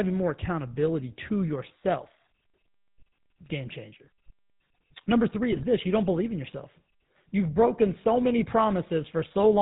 having more accountability to yourself. Game changer. Number three is this you don't believe in yourself. You've broken so many promises for so